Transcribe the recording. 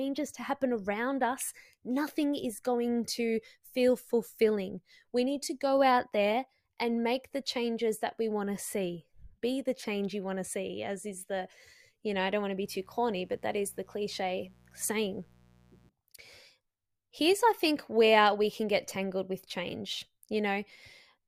changes to happen around us, nothing is going to feel fulfilling. We need to go out there and make the changes that we want to see. Be the change you want to see, as is the, you know, I don't want to be too corny, but that is the cliche saying. Here's, I think, where we can get tangled with change. You know,